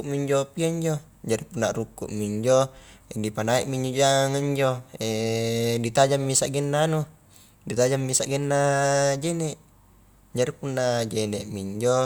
injo apia injo jari punna rukkumi injo dipanaimi injo janganga njo ditajangmi sagengna anu ditajangmi sagengna jene jari punna jenemi injo,